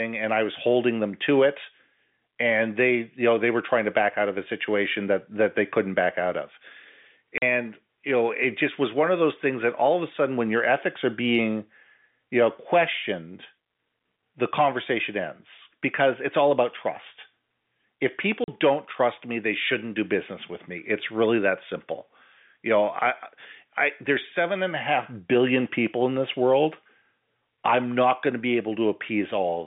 and I was holding them to it and they you know they were trying to back out of a situation that that they couldn't back out of and you know it just was one of those things that all of a sudden when your ethics are being you know, questioned, the conversation ends because it's all about trust. If people don't trust me, they shouldn't do business with me. It's really that simple. You know, I, I there's seven and a half billion people in this world. I'm not going to be able to appease all